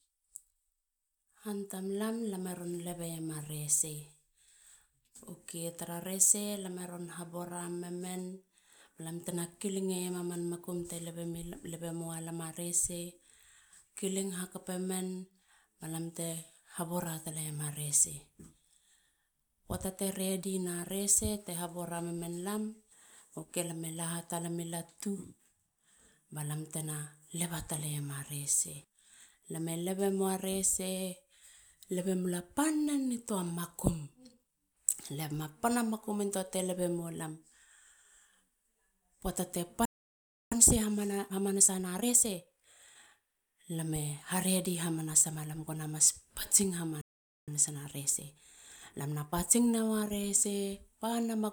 Han tamlam. lame ron lebeiema rese. Ok. tara rese lame ron habora mamemen. balam tena kilingeiema makum tena lebe mowa lam a rrese. kiling hakapemen. balam te habora taleiema rese. poata te redi na rese te habora memen lam. lam la talami latu balam tena leba taleiema rese. lam e lebe mou a rese. lebemula pannen nitua makum. lebema panna makumintua te lebe mou lam puata te pansei hamanasa na rese. lame ha redi hamanasan alam gona mas patsing hamanasana rese. Lam na patsing nemowa rese. panna